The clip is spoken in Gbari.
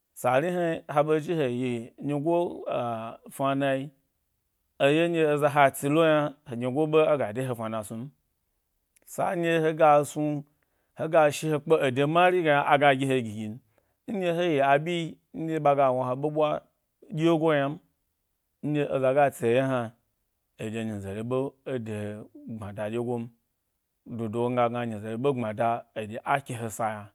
sari hnayi ha ɓe zhi he yi nyigo a-fnana yi eye nɗye eza ha tsi lo yna, nyigo’ be ega de he fnana snum. Sa nɗye hega nu, hega shi he kpe ede mari ge yna a gi he gigin, ndye he yi a ɓyi-ndye ɓaga wna he’ ɓe ɓwa ɗye go ynam, nɗye eza ga tsi eye hna, eɗye nyize re ɓe ede-gbmada o ɗye go m, dodo miga gna nyize re ɓe gbmadad eɗye a ke he say a.